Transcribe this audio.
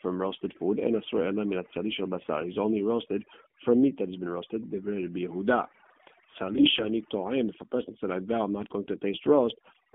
from roasted food, and asur ela min hatzali shel basar, he's only roasted from meat that has been roasted, devre Yehuda. Tzali shani to'em, if a person said, I vow I'm not going to taste roast,